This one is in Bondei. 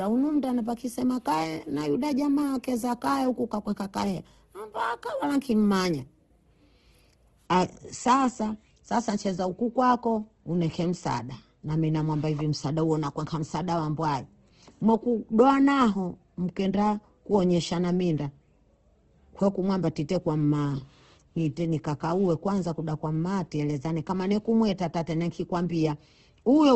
hunu mnda napakisema kae na yuda jamaa akeza kae huku kakueka kaeya, wamba haka kimmanyi, a- sasa, sasa ncheza huku kwako hunieke msaada, nami namwamba hivi msaada huo nakueka msaada wa mbwayi, mwekudoha nao mkaenda kuonyeshana minda, kweku mwamba tiite kwa mma, niite nkakauwe kwanza kuda kwa mma tielezane kama nikumweta tate nikikwambia huyo